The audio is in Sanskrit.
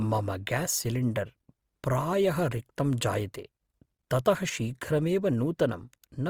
मम ग्यास् सिलिण्डर् प्रायः रिक्तं जायते। ततः शीघ्रमेव नूतनं न